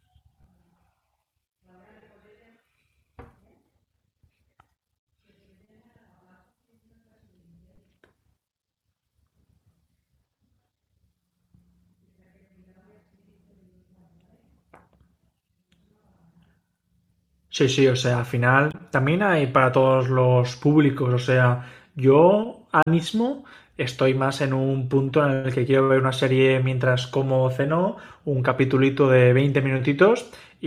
Sí, sí, o sea, al final también hay para todos los públicos, o sea, yo ahora mismo estoy más en un punto en el que quiero ver una serie mientras como o ceno, un capitulito de 20 minutitos